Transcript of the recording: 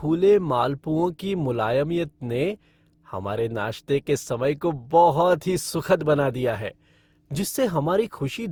फूले मालपुओं की मुलायमियत ने हमारे नाश्ते के समय को बहुत ही सुखद बना दिया है जिससे हमारी खुशी